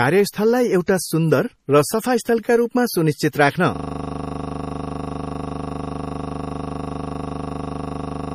कार्यस्थललाई एउटा सुन्दर र सफा स्थलका रूपमा सुनिश्चित राख्न